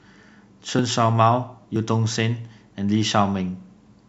Chen Show Mao Eu Tong Sen and Lee Shao Meng